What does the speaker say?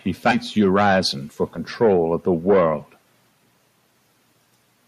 he fights Urizen for control of the world.